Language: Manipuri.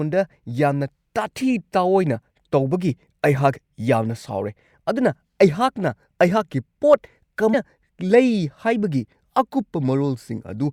ꯌꯥꯝꯅ ꯇꯥꯊꯤ-ꯇꯥꯋꯣꯏꯅ ꯇꯧꯕꯒꯤ ꯑꯩꯍꯥꯛ ꯌꯥꯝꯅ ꯁꯥꯎꯔꯦ ꯑꯗꯨꯅ ꯑꯩꯍꯥꯛꯅ ꯑꯩꯍꯥꯛꯀꯤ ꯄꯣꯠ ꯀꯃꯥꯏꯅ ꯂꯩ ꯍꯥꯏꯕꯒꯤ ꯑꯀꯨꯞꯄ ꯃꯔꯣꯜꯁꯤꯡ ꯑꯗꯨ